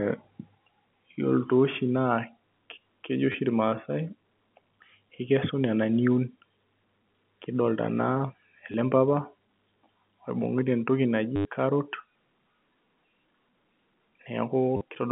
Kejo oshi irmaasai ikesu ina niun neeku kidolita ele mpapa ibung'ita entoki naji carrot, neeku kitodolu